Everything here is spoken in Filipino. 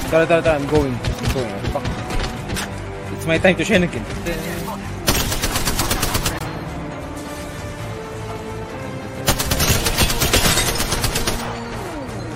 Tara, tara, tara. I'm going. I'm going. It's my time to Sheniken.